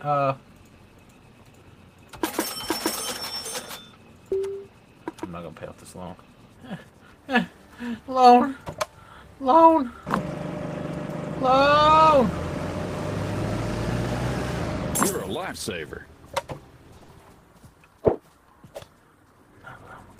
Uh, I'm not gonna pay off this loan. loan, loan, loan. You're a lifesaver. No, I'm gonna